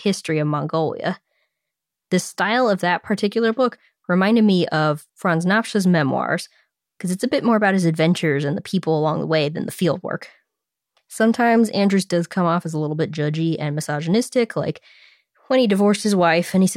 history of Mongolia. The style of that particular book reminded me of Franz Nopcsa's memoirs, because it's a bit more about his adventures and the people along the way than the field work. Sometimes Andrews does come off as a little bit judgy and misogynistic, like when he divorced his wife and he said